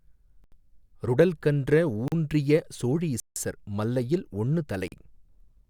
றுடல்கன்ற ஊன்றிய சோழீசர் மல்லையில் ஒண்ணுதலை